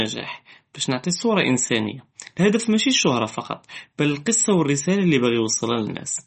ואלנזאח באש נהטי צורה אינסאניה, אלهدף מישי אלשהרה פקאט בל אלקסה ו אלרסאלה לי בג'י יוסלה ללناس.